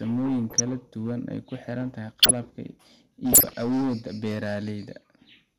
farsamooyin kala duwan oo ku xiran qalabka iyo awoodda beeralayda.